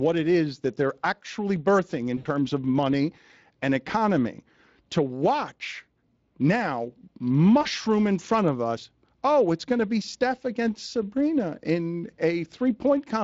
what it is that they're actually birthing in terms of money and economy to watch now mushroom in front of us. Oh, it's going to be Steph against Sabrina in a three point